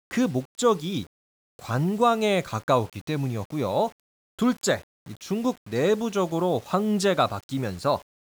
그 목적이 관광에 가까웠기 때문이었고요. 둘째, 중국 내부적으로 황제가 바뀌면서